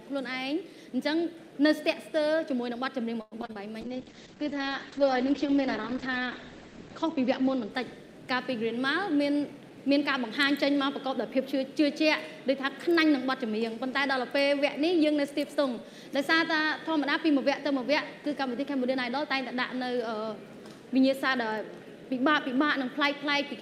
ប់ខ្លួនឯងអញ្ចឹងនៅស្ទាក់ស្ទើរជាមួយនឹងបទចម្រៀងមួយបទបាយមិញនេះគឺថាធ្វើឲ្យនឹងខ្ញុំមានអារម្មណ៍ថាខុសពីវគ្គមុនបន្តិចកាលពី Green Mile មានមានការបង្ហាញចេញមកប្រកបដោយភាពជឿជឿជាក់ដូចថាខ្នាញ់នឹងបទចម្រៀងប៉ុន្តែដល់ពេលវគ្គនេះយើងនៅស្ទាបស្ទង់ដោយសារតែធម្មតា ពីមួយវគ្គទៅមួយវគ្គគឺកម្មវិធី Cambodian Idol តែងតែដាក់នៅវិញ្ញាសាដែលពិបាកពិបាកនិងប្លែកប្លែកពី